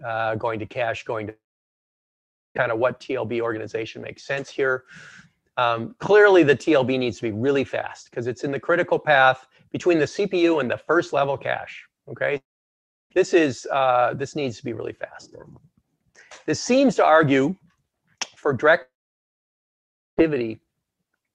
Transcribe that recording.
uh, going to cache, going to kind of what TLB organization makes sense here. Um, clearly, the TLB needs to be really fast because it's in the critical path between the CPU and the first level cache. Okay, this is uh, this needs to be really fast. This seems to argue for direct associativity